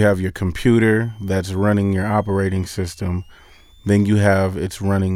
have your computer that's running your operating system then you have it's running